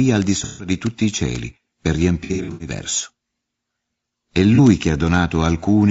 al di sopra di tutti i cieli per riempire l'universo. È lui che ha donato alcuni